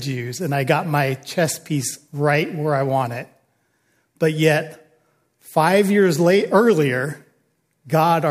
Jews. And I got my chess piece right where I want it. But yet, five years late, earlier, God